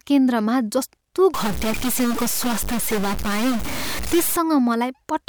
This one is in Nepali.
केन्द्रमा जस्तो घटिया किसिमको स्वस्थ सेवा पाएँ त्यससँग मलाई